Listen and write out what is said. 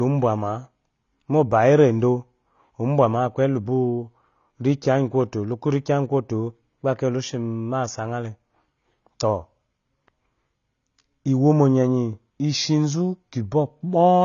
lubwa uma mo ba erédó lubwama ekwuye lu bu ri kiyi ngi koto lu rikiyi ngi koto gba akeyi lushe ma ásá nghale, to i wómó nyenyi ishizɔ ibɔkpɔ